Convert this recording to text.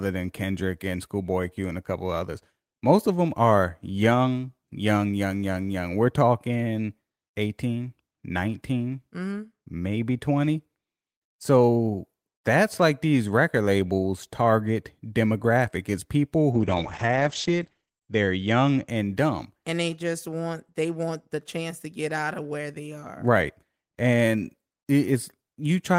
than Kendrick and Schoolboy Q and a couple others. Most of them are young, young, young, young, young. We're talking 18, 19, mm-hmm. maybe 20. So that's like these record labels target demographic. It's people who don't have shit. They're young and dumb. And they just want they want the chance to get out of where they are. Right. And it's you try